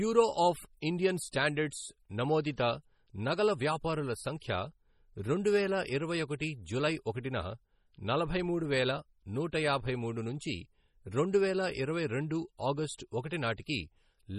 bureau of Indian standards నమోదిత నగల వ్యాపారుల సంఖ్య రెండువేల ఇరవై ఒకటి జూలై ఒకటిన నలభై మూడు వేల నూట యాభై మూడు నుంచి రెండువేల ఇరవై రెండు ఆగస్టు ఒకటి నాటికి